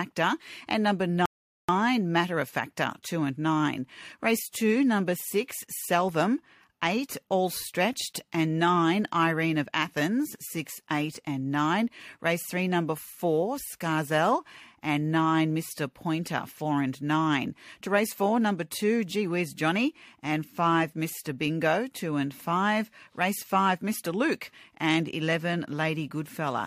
Factor, and number nine, Matter of Factor, two and nine. Race two, number six, Selvum eight, all stretched, and nine, Irene of Athens, six, eight, and nine. Race three, number four, Scarzell, and nine, Mr. Pointer, four and nine. To race four, number two, Gee Whiz Johnny, and five, Mr. Bingo, two and five. Race five, Mr. Luke, and 11, Lady Goodfella,